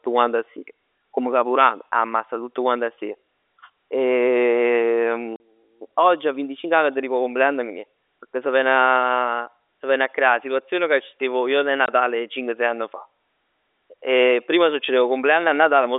quant assieme. Come Capurann amma sta tutt quant assiem. Oggi 'a venticinc ann t' dic 'o compleann mij pecchè s' ven 'a creà 'a situazion cà c' stev 'o juorn 'e Natale cinc sei anni fa. E prima succerev 'o cumpleann e 'a Natal, mò